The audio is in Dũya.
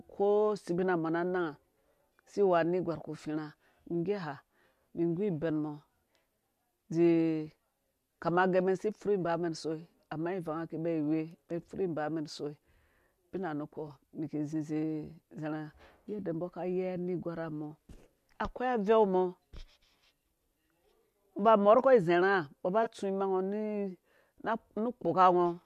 kosebina mɔ na ananga siwea unegwar ku ufirha ngge ha umum ingu ibɛn mɔ zi kama gɛ umɛn isi ipfuri inba soi ama ivanga kiba iwe umen ipfuri inbamɛn usoi ubina nukpɔ umum ki izi izi izarha yede umbɔ ka yei anegwar mɔ akoi aveu mɔ ungo uba umɔrkɔ iza rha umbɔ ba atsungo nu ukpoka